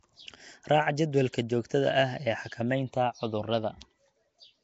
Raac jadwalka joogtada ah ee xakameynta cudurrada.